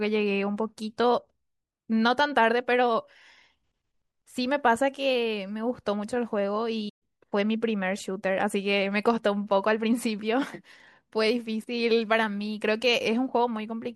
que llegué un poquito, no tan tarde, pero sí me pasa que me gustó mucho el juego y fue mi primer shooter, así que me costó un poco al principio, fue difícil para mí, creo que es un juego muy